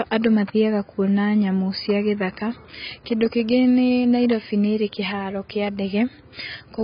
andũ mathiaga kuona nyamũ cia gĩthaka . Kĩndũ kĩngĩ Nairobi nĩrĩ kĩharo kĩa ndege